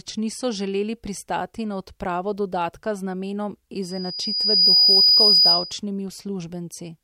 niso želeli pristati na odpravo dodatka z namenom izenačitve dohodkov z davčnimi uslužbenci.